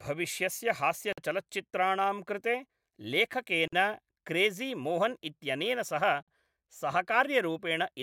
भविष्यस्य हास्यचलच्चित्राणां कृते लेखकेन क्रेज़ी मोहन् इत्यनेन सह सहकार्यरूपेण